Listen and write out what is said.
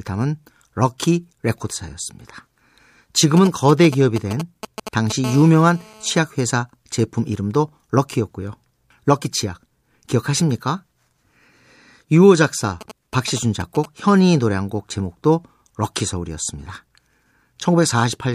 담은 럭키 레코드사였습니다. 지금은 거대 기업이 된 당시 유명한 치약회사 제품 이름도 럭키였고요. 럭키 치약 기억하십니까? 유호 작사, 박시준 작곡, 현이 노래한 곡 제목도 럭키 서울이었습니다. 1948년에